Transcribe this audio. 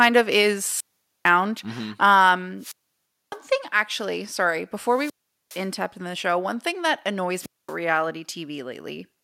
kind of is around. Mm-hmm. Um, thing, actually, sorry, before depth in the show, one thing that annoys reality TV lately